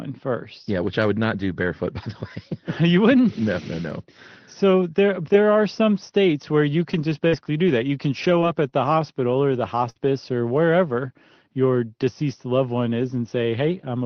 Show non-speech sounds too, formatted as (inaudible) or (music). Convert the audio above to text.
first. Yeah, which I would not do barefoot, (laughs) by the way. (laughs) you wouldn't? No, no, no. So there, there are some states where you can just basically do that. You can show up at the hospital or the hospice or wherever your deceased loved one is and say, "Hey, I'm a